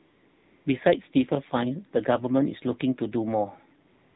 besides stiffer fines the Government is looking to do more